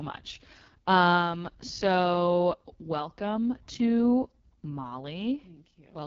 much. Um, so welcome to Molly.